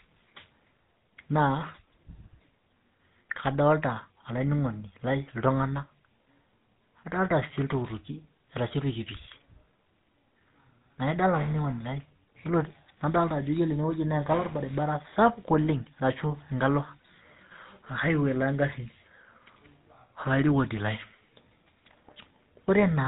na kadolita olaininingoni lai adolita si irpikipiki naidol olaininingoni lai ajo ore enewueji na enkalo orbaribara sapuk oleng ashubenkalo o highway longarin olaininingoni lai ore naa